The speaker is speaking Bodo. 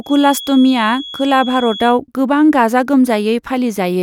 ग'कुलाष्टमीआ खोला भारतआव गोबां गाजा गोमजायै फालिजायो।